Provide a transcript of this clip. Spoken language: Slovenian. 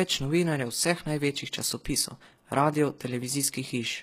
novinarjev vseh največjih časopisov, radijev, televizijskih hiš